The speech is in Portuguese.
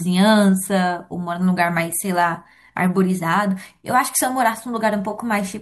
vizinhança, ou moram num lugar mais, sei lá, arborizado? Eu acho que se eu morasse num lugar um pouco mais